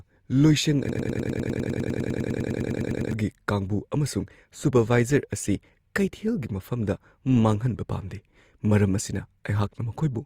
ꯂꯣꯏꯁꯪ ꯀꯥꯡꯕꯨ ꯑꯃꯁꯨꯡ ꯁꯨꯄꯔꯚꯥꯢꯖꯔ ꯑꯁꯤ ꯀꯩꯊꯦꯜꯒꯤ ꯃꯐꯝꯗ ꯃꯥꯡꯍꯟꯕ ꯄꯥꯝꯗꯦ ꯫ ꯃꯔꯝ ꯑꯁꯤꯅ, ꯑꯩꯍꯥꯛꯅ ꯃꯈꯣꯏꯕꯨ